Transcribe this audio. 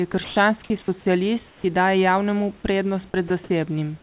Je krščanski socialist, ki daje javnemu prednost pred zasebnim.